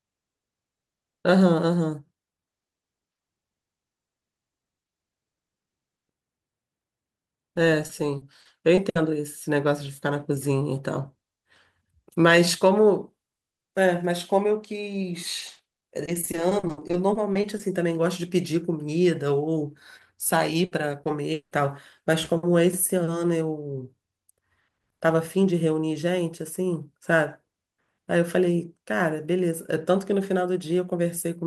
Aham, aham. É, sim. Eu entendo isso, esse negócio de ficar na cozinha e tal. Mas como É, mas como eu quis esse ano, eu normalmente assim também gosto de pedir comida ou sair para comer e tal. Mas como esse ano eu tava afim de reunir gente, assim, sabe? Aí eu falei, cara, beleza. É, Tanto que no final do dia eu conversei com